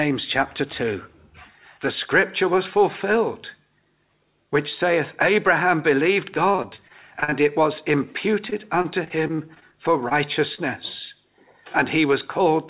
James chapter 2. The scripture was fulfilled, which saith, Abraham believed God, and it was imputed unto him for righteousness. And he was called